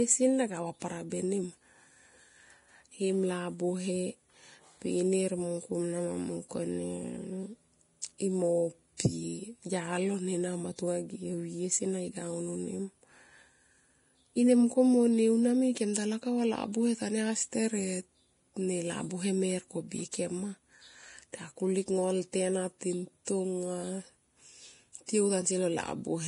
sini ga vaparabeni him labuhe pe inir mungkomia ma mungkone imo pie yalon enama tonga ge uyesi na i gua unun nim, ine mungkone mo unia min kem ta lakap va labuhe tania steret ne labuhe mer kobi kem ma dakulik ngolte na tintonga tiou tansi